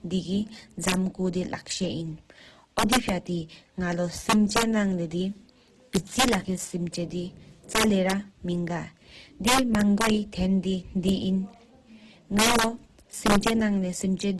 ཨོ་དི་ ཕྱ་མཐོའོ་ང་ལོ་སེམས་ཅེད་ནང་སྟོང་པོ་ཕི་ཕྱི་ལབ་མཁན་སེམས་ཅན་དི་ཕ་ལོ་ཆལེ་ཡ་ར་མི་ང་བག་ཆེན་ཁྭང་བྱས་འཚུགས་ནེ་བསྡེར་ན་ཁེ་ཧེ་ཆི་ཁེ་ཧེ་ཆི་ཁོ་ལ་ཨ་ཁས་དང་ཆི་ལེག་ལབ་ཐོམས་དགོངས་རྗེས་ཤས་ཨིན།